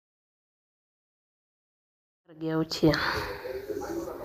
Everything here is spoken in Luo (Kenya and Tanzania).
Ka pod en ja higni apar gi auchiel